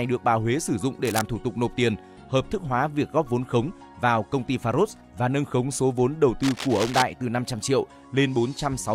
được bà Huế sử dụng để làm thủ tục nộp tiền, hợp thức hóa việc góp vốn khống vào công ty Faros và nâng khống số vốn đầu tư của ông Đại từ 500 triệu lên 468